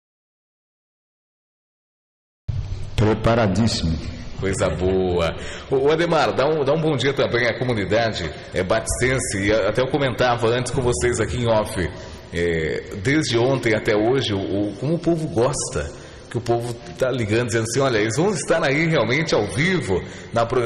Preparadíssimo. Coisa boa. O Ademar, dá um, dá um bom dia também à comunidade é, batistense. Até eu comentava antes com vocês aqui em off. É, desde ontem até hoje, o, como o povo gosta que o povo está ligando, dizendo assim, olha, eles vão estar aí realmente ao vivo na